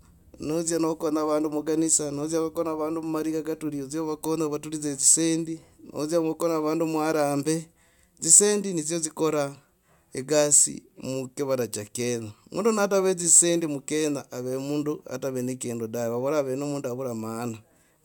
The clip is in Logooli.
nodzia nokonya vandu muganisa. nodzia nokona vandu mumarika katuli odzia wakonya vatulidza dzisendi nodzia kukonya vandu mu haramb odzisendi nidzio dzikora egasi muchivara cha kenya. Mundu natava dzisendi mukenya ave mundu ave mundu ata ave ne kindu dave vavora ave mundu avura maana.